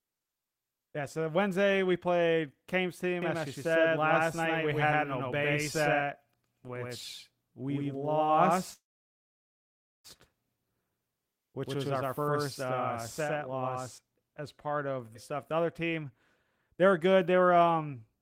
Yeah, so Wednesday we played Kame's team, as she said. Last night we had an obey set, which we lost, which was our first uh, set loss as part of stuff. The other team, they were good. They were um